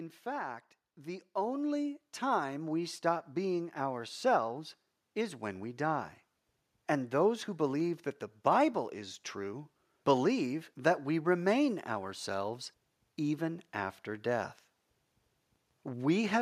In fact, the only time we stop being ourselves is when we die. And those who believe that the Bible is true believe that we remain ourselves even after death. We have